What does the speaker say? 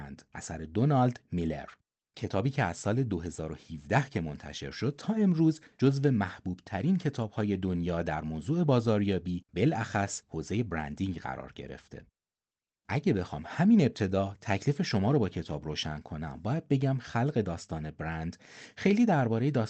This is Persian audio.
اثر دونالد میلر کتابی که از سال 2017 که منتشر شد تا امروز جزو محبوب ترین کتاب های دنیا در موضوع بازاریابی بالاخص حوزه برندینگ قرار گرفته. اگه بخوام همین ابتدا تکلیف شما رو با کتاب روشن کنم باید بگم خلق داستان برند خیلی درباره